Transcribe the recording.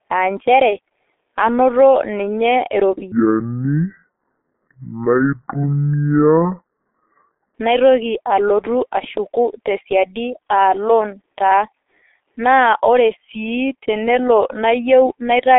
aanchere ainoto ninye iropiyiani naitumia naitoki alotu ashuku tesiadi naa ore sii tenelo nayieu naitau